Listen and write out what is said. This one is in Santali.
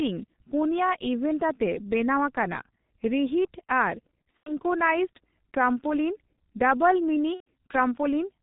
ᱯᱩᱱᱭᱟ ᱤᱵᱷᱮᱱᱴ ᱟᱛᱮ ᱵᱮᱱᱟᱣ ᱟᱠᱟᱱᱟ, ᱨᱤᱦᱤᱴ ᱟᱨ ᱥᱤᱝᱠᱳᱱᱟᱭᱤᱡᱰ ᱴᱨᱟᱢᱯᱳᱞᱤᱱ, ᱰᱟᱵᱚᱞ ᱢᱤᱱᱤᱼᱴᱨᱟᱢᱯᱳᱞᱤᱱ